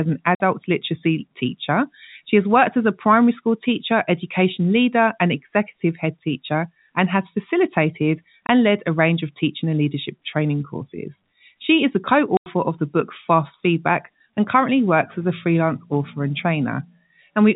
an adult literacy teacher. She has worked as a primary school teacher, education leader and executive head teacher and has facilitated and led a range of teaching and leadership training courses. She is the co author of the book Fast Feedback and currently works as a freelance author and trainer. And we